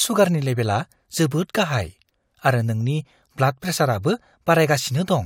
सुगारनि लेबेलआ जोबोद गाहाइ, आरो नोंनि ब्लाड प्रेसारआबो बारायगासिनो दं।